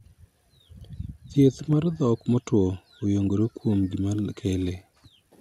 Thieth mar dhok matwo oyiengore kuom gima kele.